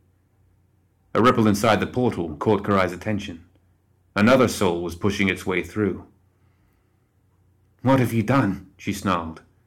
A ripple inside the portal caught Karai's attention. Another soul was pushing its way through. What have you done? she snarled.